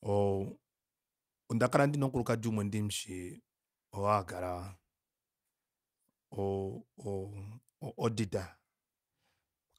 oo ondakala ndina omukulukadi umwe ndimushi oo akala oo oo auditor okwa